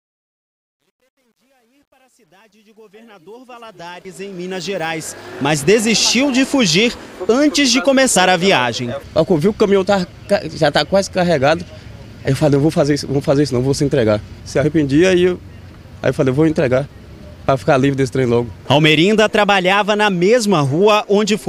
caminhoneiro. Ele pretendia ir para a cidade de Governador Valadares, em Minas Gerais, mas desistiu de fugir antes de começar a viagem. Eu vi que o caminhão tá, já está quase carregado. Aí eu falei, eu vou fazer isso, vou fazer isso não, vou se entregar. Se arrependia e eu, aí eu falei, eu vou entregar para ficar livre desse trem logo. Almerinda trabalhava na mesma rua onde